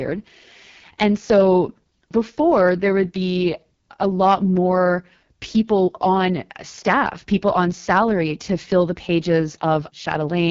And so, before, there would be a lot more people on staff, people on salary to fill the pages of Chatelaine